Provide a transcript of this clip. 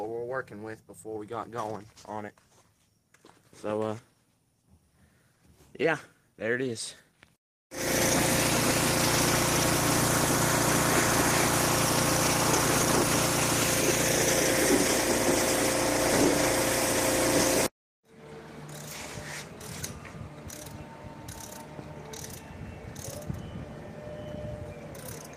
we're working with before we got going on it. So, uh, yeah, there it is.